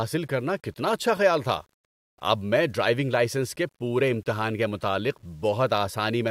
حاصل کرنا کتنا اچھا خیال تھا! اب میں ڈرائیونگ لائسنس کے پورے امتحان کے متعلق بہت آسانی